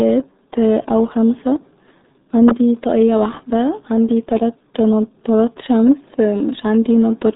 او خمسه-عندي طقيه واحده-عندي تلات نضرات شمس-مش عندي نضرات